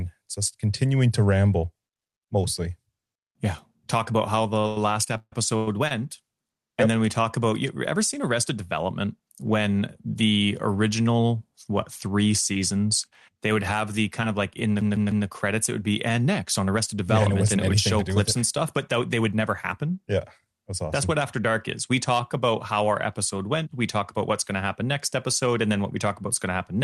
It's us continuing to ramble mostly. Yeah. Talk about how the last episode went. Yep. And then we talk about you ever seen Arrested Development? when the original what three seasons they would have the kind of like in the credits it would be and next on arrested development yeah, and, it and it would show clips and stuff but th- they would never happen yeah that's awesome. That's what After Dark is. We talk about how our episode went. We talk about what's going to happen next episode, and then what we talk about is going to happen